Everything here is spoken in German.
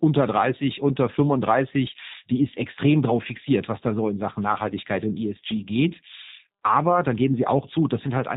unter 30, unter 35, die ist extrem drauf fixiert, was da so in Sachen Nachhaltigkeit und ESG geht. Aber dann geben sie auch zu, das sind halt